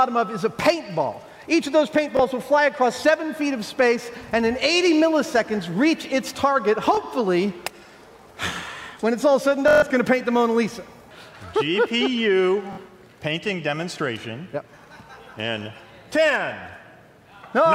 bottom of is a paintball. Each of those paintballs will fly across seven feet of space and in 80 milliseconds reach its target. Hopefully, when it's all said and done, it's going to paint the Mona Lisa. GPU painting demonstration. Yep in 10,